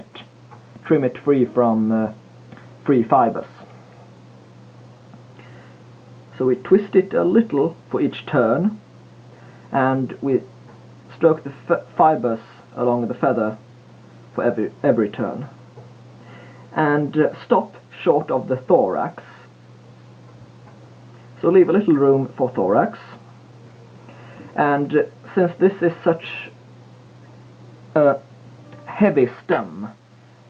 it trim it free from uh, free fibers so we twist it a little for each turn and we stroke the fibers along the feather for every, every turn and uh, stop short of the thorax so leave a little room for thorax and uh, since this is such a heavy stem.